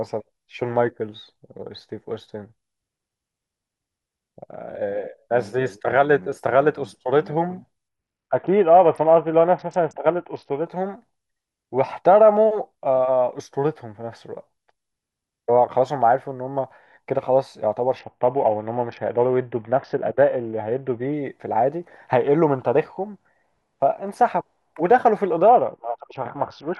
مثلا شون مايكلز وستيف اوستن آه، الناس دي استغلت استغلت اسطورتهم اكيد اه بس انا قصدي لو ناس مثلا استغلت اسطورتهم واحترموا آه، اسطورتهم في نفس الوقت هو خلاص هم عارفوا ان هم كده خلاص يعتبر شطبوا او ان هم مش هيقدروا يدوا بنفس الاداء اللي هيدوا بيه في العادي هيقلوا من تاريخهم فانسحبوا ودخلوا في الاداره ما مش هخ- ما خسروش